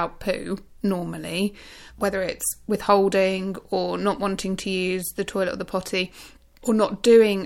poo normally, whether it's withholding or not wanting to use the toilet or the potty or not doing